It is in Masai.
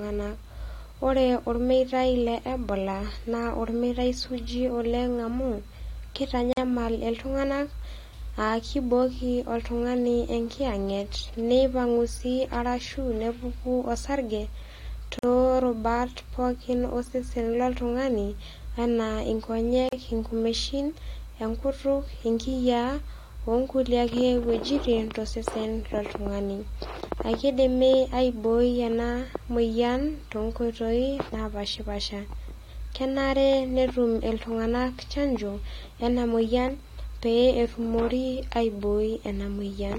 Ore olmeitai le Ebola naa olmeitai suuji oleng' amu, keitanyamal iiltung'anak aa kkeibooki oltung'ani enkiyang'et neipang'u sii arashu nepuku osarge, toorubat pooki osesen loltung'ani, anaa inkonyek, inkumeshin, enkutuk, inkiyaa, o nkulie ake wuejitin tosesen loltungani. Eikeidimi aibooi ena moyian toonkoitoi napaashipaasha. Kenare netum iltung'ana chanjo, ena moyian pee etumokini aibooi ena maoyian.